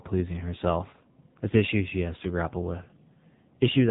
pleasing herself. That's an issue she has to grapple with. Issue that